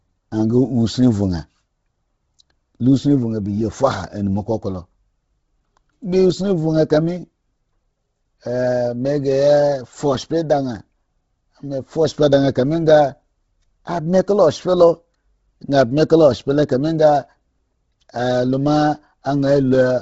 anga usin vv anga la usin vv nga ba iyi afuha a numa oko kolo using vv nga eka mi me ghre yafaoshpa dinga fa oshpo lo dinga ka mi longa mbi oshpo wi gan mbi kala oshpo lo kami gan nga luma an lu